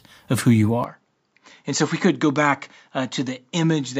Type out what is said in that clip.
of who you are. And so, if we could go back uh, to the image